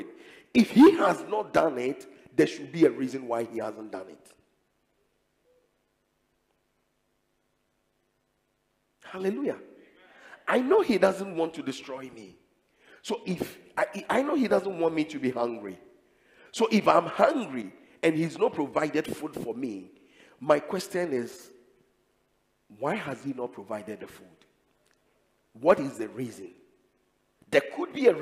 it. If he has not done it, there should be a reason why he hasn't done it. Hallelujah. I know he doesn't want to destroy me. So if I, I know he doesn't want me to be hungry. So if I'm hungry and he's not provided food for me, my question is why has he not provided the food? What is the reason? There could be a